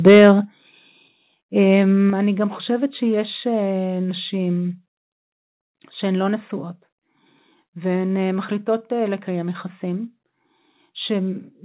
לדבר. אמ, אני גם חושבת שיש נשים שהן לא נשואות והן אה, מחליטות אה, לקיים יחסים, שמקבלות